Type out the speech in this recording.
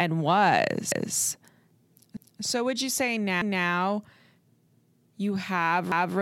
and was. So, would you say now you have